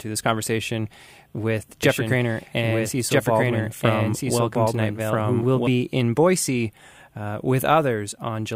to this conversation with Jeffrey Cranor and Cecil Baldwin from Welcome to Night Vale, who will be in Boise uh, with others on